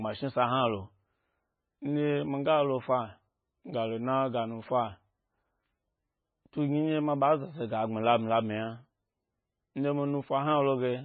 gbma shnisa hna lo nɗye miga lo fa galo dna galo nufe, tu gnir ndye ma ɓa zeze la gbmi labmi labmi yna, nɗye mi nufa hna loge